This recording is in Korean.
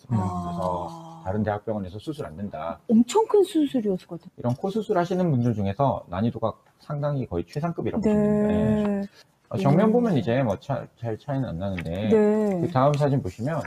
아. 그래서 다른 대학병원에서 수술 안 된다. 엄청 큰 수술이었을 것 같아요. 이런 코 수술 하시는 분들 중에서 난이도가 상당히 거의 최상급이라고 네. 보시면 돼요. 어, 네. 정면 보면 이제 뭐 잘 차이는 안 나는데 네. 그 다음 사진 보시면